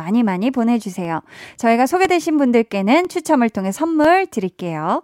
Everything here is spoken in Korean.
많이 많이 보내주세요. 저희가 소개되신 분들께는 추첨을 통해 선물 드릴게요.